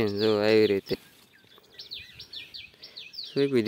જો આવી રીતે સૂકવી